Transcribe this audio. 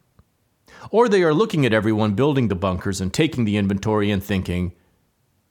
Or they are looking at everyone building the bunkers and taking the inventory and thinking,